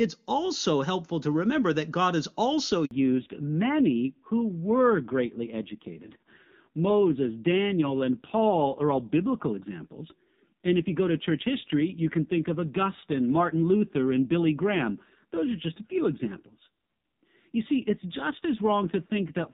it's also helpful to remember that God has also used many who were greatly educated. Moses, Daniel, and Paul are all biblical examples. And if you go to church history, you can think of Augustine, Martin Luther, and Billy Graham. Those are just a few examples. You see, it's just as wrong to think that